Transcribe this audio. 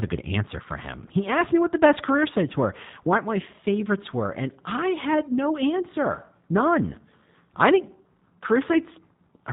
a good answer for him. He asked me what the best career sites were, what my favorites were, and I had no answer. None. I think career sites are